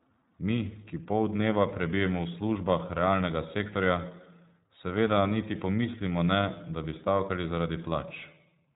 Mi, ki pol dneva prebijemo v službah realnega sektorja, seveda niti pomislimo ne, da bi stavkali zaradi plač.